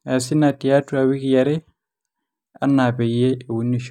eesi ina tiatu wikii are enaa peyie iunisho